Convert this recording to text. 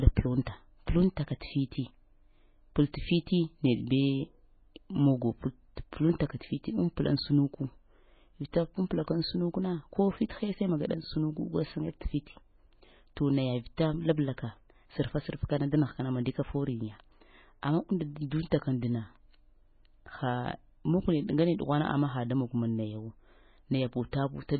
da plunta, pluntaka ti fiti pla ts fiti neɗ beə mego plt pluntaka ts fili umplon snuku uta punplaka aŋ snukna ko fiti həsa magŋ aŋ snuku gwa sŋgeb ts fiti to naya vita lavlaka surfa surfaka da nahka na madika forinya amma unda da dontaka aŋ dna ha muhlin ngne ɗoghuna amma ha da mog mannayawo nayu puta-puta